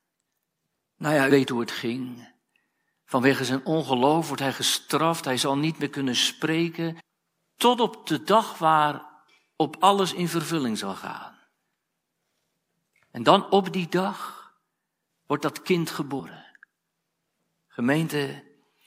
Nou ja, weet hoe het ging. Vanwege zijn ongeloof wordt hij gestraft, hij zal niet meer kunnen spreken, tot op de dag waar op alles in vervulling zal gaan. En dan op die dag wordt dat kind geboren. Gemeente,